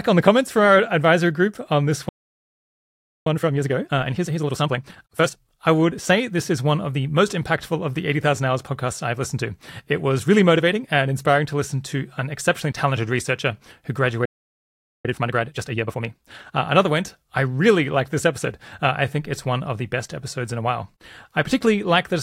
on the comments from our advisory group on this one from years ago, uh, and here's, here's a little sampling. First, I would say this is one of the most impactful of the 80,000 hours podcasts I've listened to. It was really motivating and inspiring to listen to an exceptionally talented researcher who graduated from undergrad just a year before me. Uh, another went, I really like this episode. Uh, I think it's one of the best episodes in a while. I particularly like the